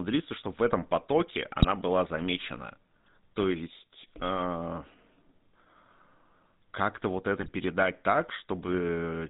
умудриться, чтобы в этом потоке она была замечена – то есть э, как-то вот это передать так, чтобы